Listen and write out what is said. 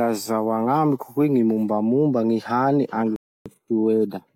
Lazao agnamiko hoe gny mombamomba gny hany agny Soeda?